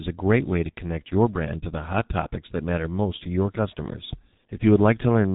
is a great way to connect your brand to the hot topics that matter most to your customers. If you would like to learn